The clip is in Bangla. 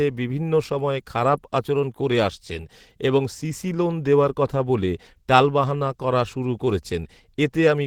বিভিন্ন সময়ে খারাপ আচরণ করে আসছেন এবং সিসি লোন দেওয়ার কথা বলে টালবাহানা করা শুরু করছেন এতে আমি